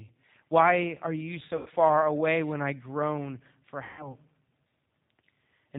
Why are you so far away when I groan for In